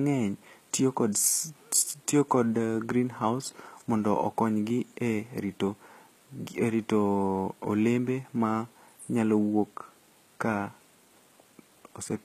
mang'eny tiyo kod green housde mondo okonygi e rito olembe manyalo wuok ka